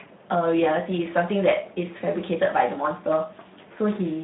a reality is something that is fabricated by the monster so he